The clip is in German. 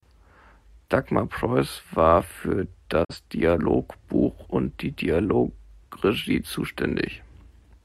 Dagmar Preuss war für das Dialogbuch und die Dialogregie zuständig.